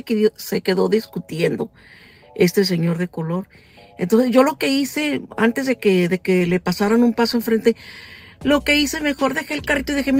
quedó, discutiendo este señor de color. Entonces yo lo que hice, antes de que, le pasaran un paso enfrente, lo que hice mejor dejé el carrito y dejé